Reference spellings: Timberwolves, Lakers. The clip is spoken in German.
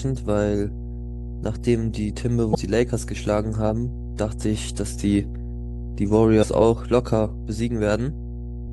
weil nachdem die Timberwolves die Lakers geschlagen haben, dachte ich, dass die, die Warriors auch locker besiegen werden.